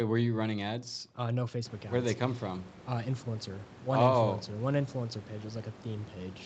were you running ads? Uh, no Facebook ads. Where did they come from? Uh, influencer. One oh. influencer. One influencer page. It was like a theme page.